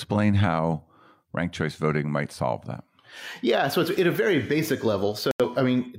explain how ranked choice voting might solve that. Yeah, so it's at a very basic level. So I mean,